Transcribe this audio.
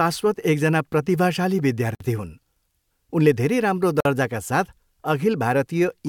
शाश्वत एकजना प्रतिभाशाली विद्यार्थी हुन्! उनले धेरै राम्रो दर्जाका साथ अखिल भारतीय